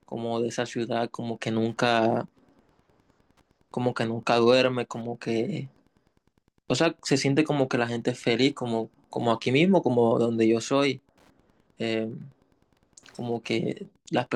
como de esa ciudad, como que nunca, como que nunca duerme, como que, o sea, se siente como que la gente es feliz, como, como aquí mismo, como donde yo soy. Eh, como que las